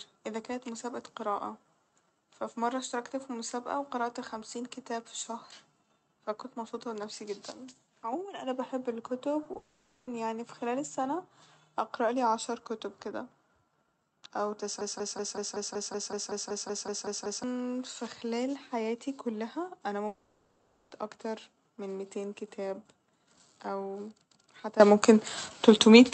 اذا كات مسابقة قراءة ف فمرة اشتركت ف مسابقة وقرأت خمسين كتاب ف شهر ف كنت مبسوطة من نفسي جدا ، عموما أنا بحب الكتب يعني ف خلال السنة أقرألي عشر كتب كده أو تسعة ف خلال حياتي أنا أكتر من ميتين كتاب أو حتى ممكن تلتميت